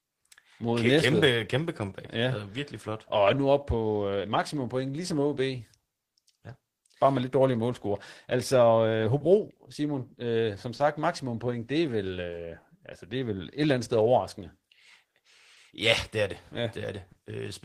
mod Næstved. Kæmpe, kæmpe comeback. Ja. Det er virkelig flot. Og er nu op på øh, maksimum point, ligesom OB. Ja. Bare med lidt dårlige målscorer. Altså, øh, Hobro, Simon, øh, som sagt, maksimum point, det er vel... Øh, altså, det er vel et eller andet sted overraskende. Ja, det er det. Ja. det, er det. Øh,